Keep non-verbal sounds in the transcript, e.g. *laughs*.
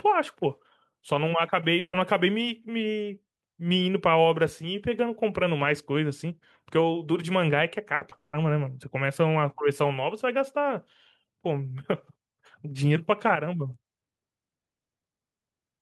plástico, pô. Só não acabei, só não acabei me, me, me indo pra obra assim e pegando, comprando mais coisa assim. Porque o duro de mangá é que é caro pra caramba, né, mano? Você começa uma coleção nova, você vai gastar, pô, *laughs* dinheiro pra caramba.